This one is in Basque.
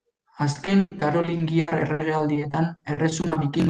Azken karolingiar erregealdietan, erresuma bikingoek